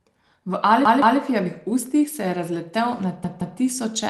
V Alfijevih ustih se je razletel na tisoče